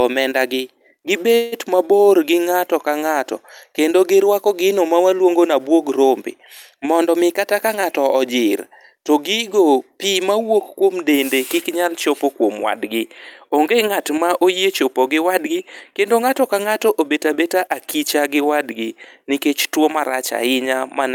omenda gi. Gibet mabor gi ng'ato ka ng'ato. Kendo giruako gino mawaluongo ni abuog rombe, mondo omi kata ka ng'ato ojir, to gigo pii mawuok kuom dende kik nyal chopo kuom wadgi. Onge ng'at ma oyie chopo gi wadgi, kendo ng'ato ka ng'ato obeta beta akicha gi wadgi nikech tuo marach ahinya mane